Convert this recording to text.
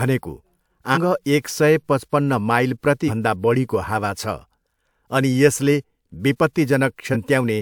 भनेको एक सय पचपन्न माइल प्रति घन्टाभन्दा बढीको हावा छ, अनि यसले विपत्तिजनक क्षति निम्त्याउने